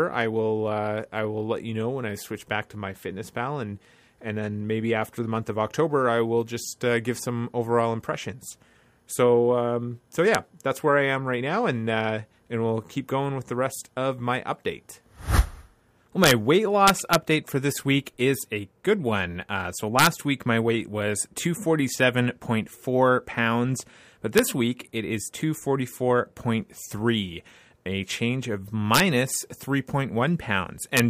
I will uh, I will let you know when I switch back to MyFitnessPal and and then maybe after the month of October I will just uh, give some overall impressions so um, so yeah that's where I am right now and uh, and we'll keep going with the rest of my update. Well, my weight loss update for this week is a good one. Uh, so last week my weight was 247.4 pounds, but this week it is 244.3 a change of minus 3.1 pounds. And